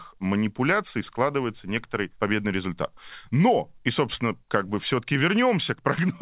манипуляций складывается некоторый победный результат. Но, и, собственно, как бы все-таки вернемся к прогнозу